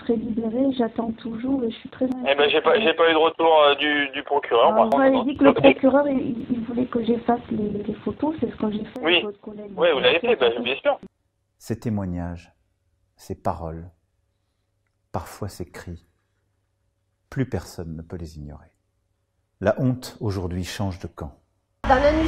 serait libérée. J'attends toujours et je suis très Eh ben, j'ai pas, j'ai pas eu de retour euh, du, du, procureur. moi, il dit que le procureur, il, voulait que j'efface les, photos. C'est ce que j'ai fait oui. votre collègue. Oui, vous l'avez fait, bah, bien sûr. Ces témoignages, ces paroles, parfois ces cris, plus personne ne peut les ignorer. La honte aujourd'hui change de camp. D'un anus